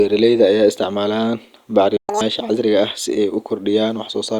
Beeralayda ayaa isticmaala bacrimiyeyaasha casriga ah si ay u kordhiyaan wax soo